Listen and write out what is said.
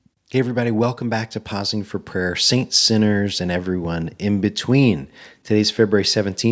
Hey, everybody, welcome back to Pausing for Prayer, Saints, Sinners, and everyone in between. Today's February 17,